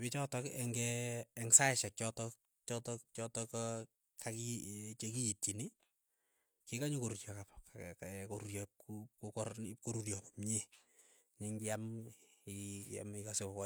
pechotok eng' ke eng' saishek chotok chotok chotok ka kie chekiitchini, kikanye koruryo kapsa koruryo ipko kok koruryo komie, neng'iam iame ikase